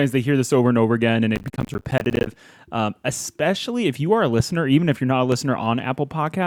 they hear this over and over again and it becomes repetitive, um, especially if you are a listener, even if you're not a listener on Apple Podcasts.